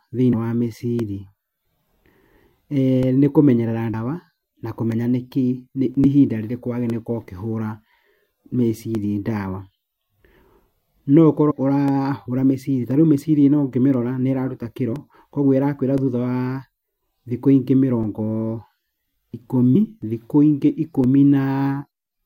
thĩiniĩ wa mĩciri nĩ kũmenyerera ndawa na kũmenya nĩkĩĩ nĩ ihinda rĩrĩkũ wagĩrĩirwo nĩ gũkorwo ũkĩhũra mĩciri ndawa. No ũkorwo ũrahũra mĩciri ta rĩu mĩciri ĩno ũngĩmĩrora nĩĩraruta kĩro ũguo ĩrakwĩra thutha wa thikũ ingĩ mĩrongo ikũmi, thikũ ingĩ ikũmi na